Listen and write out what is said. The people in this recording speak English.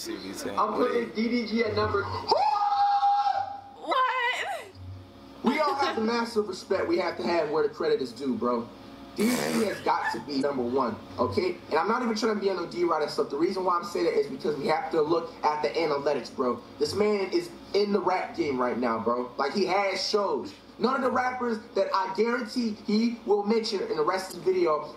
see what he's saying. I'm putting DDG at number. what? We all have the massive respect we have to have where the credit is due, bro. DDG has got to be number one, okay? And I'm not even trying to be on no D-Rod and stuff. The reason why I'm saying that is because we have to look at the analytics, bro. This man is in the rap game right now, bro. Like, he has shows. None of the rappers that I guarantee he will mention in the rest this video